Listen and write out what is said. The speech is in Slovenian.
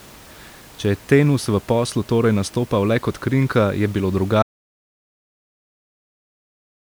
Če je Tenus v poslu torej nastopal le kot krinka, je bilo drugače